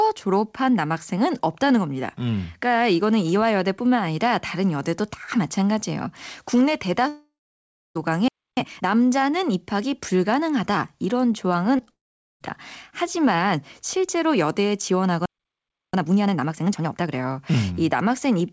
졸업한 남학생은 없다는 겁니다. 음. 그러니까 이거는 이화 여대뿐만 아니라 다른 여대도 다 마찬가지예요. 국내 대다수 요강에 남자는 입학이 불가능하다 이런 조항은 하지만 실제로 여대에 지원하거나 문의하는 남학생은 전혀 없다 그래요. 음. 이 남학생